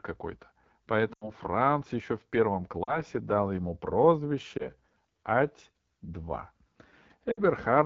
какой-то. Поэтому Франц еще в первом классе дал ему прозвище «Ать-2». Эберхард